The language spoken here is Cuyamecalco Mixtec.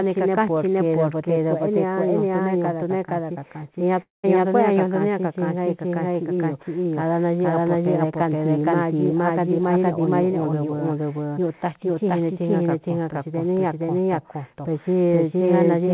ne kakaꞌnchin ne porkē dɨvɨ te kuēꞌé nī a ñutun nē é kada kākāꞌncín te ña ñuntu ne ña kakāꞌnchín tsingaíkakaꞌnchin ío kada nañíꞌa porke dé á kaꞌntiimáí ne o ñuꞌu ɨɨñuꞌu tathi csiin ne tsingá ka konton ti dēꞌ né ña konto p i tsná